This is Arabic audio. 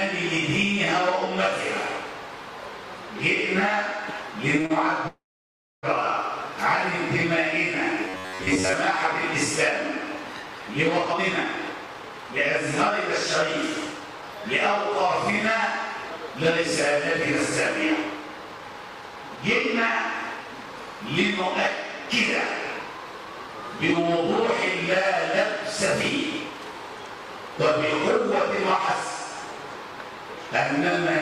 لدينها وأمتها جئنا لنعبر عن انتمائنا لسماحة الإسلام لوطننا لأزهارنا الشريف لأوقافنا لرسالتنا السامية جئنا لنؤكد بوضوح لا لبس فيه وبحب أننا